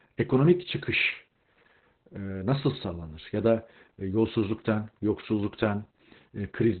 Ekonomik çıkış e, nasıl sağlanır ya da yolsuzluktan, yoksulluktan, krizden